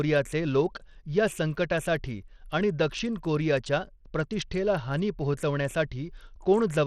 कोरियाचे लोक या संकटासाठी आणि दक्षिण कोरियाच्या प्रतिष्ठेला हानी पोहोचवण्यासाठी कोण